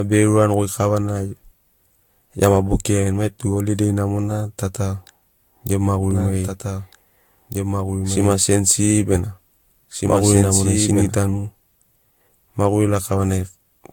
bege urani goi kavana gia ma bo kirarini mai tu holiday namona ta ta gemi maguri mai geri sima senisiri bena maguri namonai sini tanu. Maguri lakavanai